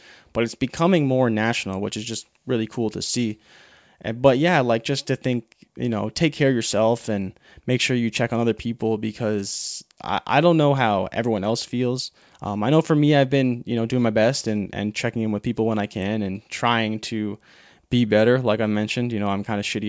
but it's becoming more national, which is just really cool to see. But yeah, like just to think, you know, take care of yourself and make sure you check on other people because I, I don't know how everyone else feels. Um, I know for me, I've been, you know, doing my best and, and checking in with people when I can and trying to be better. Like I mentioned, you know, I'm kind of shitty